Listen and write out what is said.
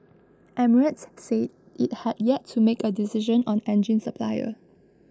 emirates said it had yet to make a decision on engine supplier